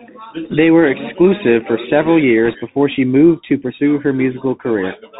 They were exclusive for several years before she moved to pursue her musical career.